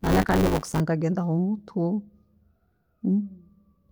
Haroho akandi aka orikusanga nikagendaho omuntu